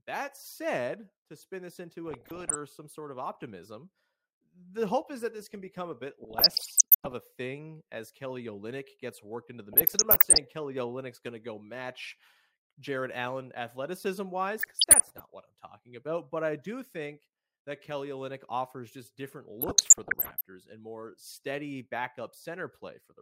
That said, to spin this into a good or some sort of optimism, the hope is that this can become a bit less of a thing as Kelly Olynyk gets worked into the mix. And I'm not saying Kelly Olynyk's going to go match Jarrett Allen athleticism wise, because that's not what I'm talking about. But I do think that Kelly Olynyk offers just different looks for the Raptors and more steady backup center play for the